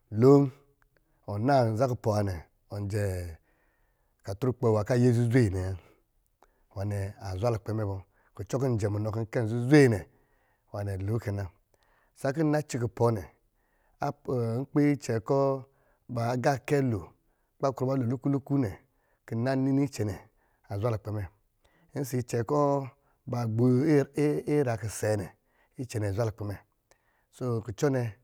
Lom ɔn naa nza kupɔ̄ nwá nɛ ɔn jɛ nakatrukpɔ nwan kɔ̄ a ye zuzwe nɛ wa, nwá nɛ azwa lukpɛ mɛ, kucɔ njɛ munɔ kɔ̄ n kɛn zuzwee nɛ, nwá nɛ lo kɛ na, sakɔ̄ nna ci kupɔ̄ nɛ, nkpi icɛ kɔ̄ baagáakɛ lo kɔ̄ ba krɔ ba lo luku- luku nɛ, kɔ̄ nna nini icɛnɛ azwa lukpɛ mɛ, ɔsɔ̄ icɛ̄ nɛ, icɛnɛ zwa lukpɛ mɛ kucɔ nɛ.